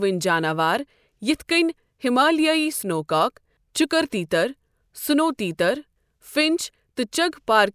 وُڑوٕنۍ جاناوار یِتھ کٔنۍ ہمالیٲئی سنوکاک، چُکر تیتر، سنو تیتر، فنچ تہٕ چغ پارکہِ